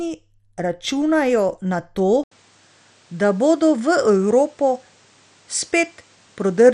računajo na to, da bodo v Evropo spet prodrli